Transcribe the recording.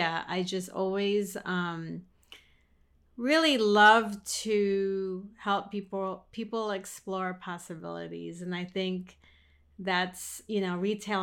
i just always um, really love to help people people explore possibilities and i think that's you know retail